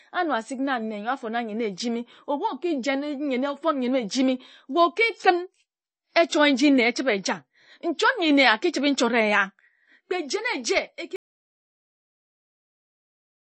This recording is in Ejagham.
ano asik nne nyo a fona nnyen ejim. Obhu o ki jen nye o fon nnyen ejimi. o ki kən echoe nji nne e echəbhe eja, nchot nyi nne chəbhe nchot eya kpe jen eje e ki